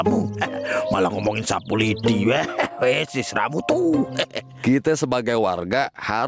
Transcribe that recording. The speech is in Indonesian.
kamu malah ngomongin sapu lidi. Wes, seramu tuh. Kita sebagai warga harus